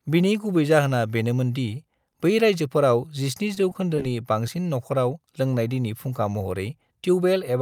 बिनि गुबै जाहोना बेनोमोन दि बै रायजोफोराव 70 जौखोन्दोनि बांसिन नखराव लोंनाय दैनि फुंखा महरै टिउबवेल